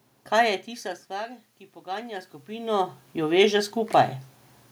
Kaj je tista stvar, ki poganja skupino, jo veže skupaj?